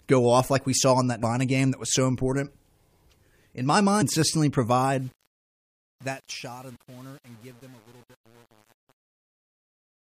go off like we saw in that Carolina game that was so important. In my mind, consistently provide that shot in corner and give them a little bit more of an option from behind the three point